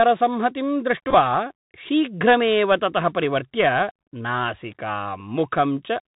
अवकरसंहतिं दृष्ट्वा शीघ्रमेव ततः परिवर्त्य नासिकां मुखं च